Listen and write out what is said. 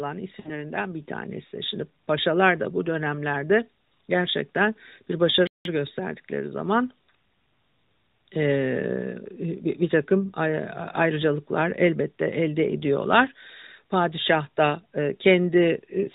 olan isimlerinden bir tanesi. Şimdi paşalar da bu dönemlerde gerçekten bir başarı gösterdikleri zaman e, bir takım ayrıcalıklar elbette elde ediyorlar. Padişah da e, kendi e,